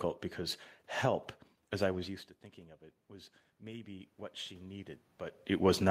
because help, as I was used to thinking of it, was maybe what she needed, but it was